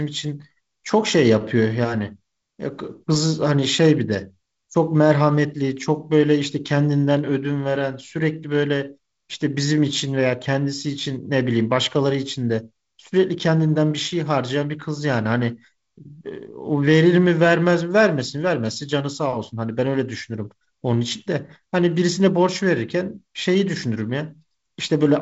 için çok şey yapıyor yani. Ya k- Kız hani şey bir de çok merhametli, çok böyle işte kendinden ödün veren, sürekli böyle işte bizim için veya kendisi için ne bileyim başkaları için de sürekli kendinden bir şey harcayan bir kız yani. Hani E, O verir mi vermez mi vermesin vermezse canı sağ olsun. Hani ben öyle düşünürüm onun için de. Hani birisine borç verirken şeyi düşünürüm ya. İşte böyle